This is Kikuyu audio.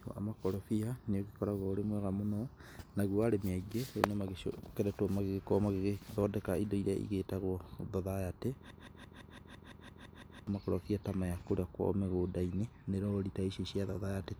wa makorobia nĩ ũgĩkoragwo ũrĩ mwega mũno nagũo arĩmi aingĩ rĩũ nĩ magĩcokeretwo magĩgĩkorwo magĩthondeka indo iria igĩtagwo thothayatĩ makorobĩa ta maya kũrĩa kwao mĩgũnda-inĩ nĩ lori ta ici cĩa thothayatĩ